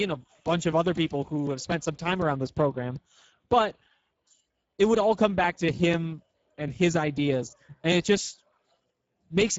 and a bunch of other people who have spent some time around this program. But it would all come back to him and his ideas. And it just makes